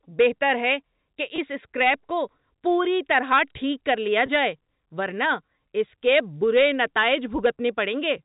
بہتر ہے کہ اس سکریپ کو پوری طرح ٹھیک کر لیا جائے ورنہ اس کے برے نتائج بھگتنے پڑیں گے!